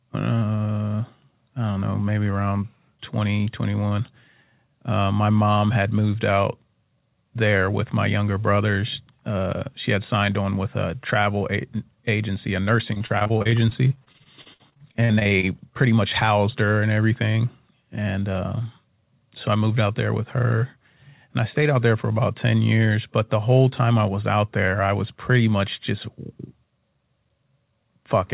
uh, I don't know, maybe around 20, 21, uh, my mom had moved out there with my younger brothers. Uh, she had signed on with a travel a- agency, a nursing travel agency, and they pretty much housed her and everything. And uh, so I moved out there with her. And I stayed out there for about 10 years, but the whole time I was out there, I was pretty much just fucking